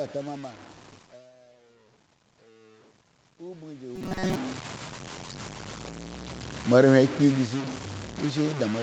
oboh ji woma he moarehwin akpughre si shi da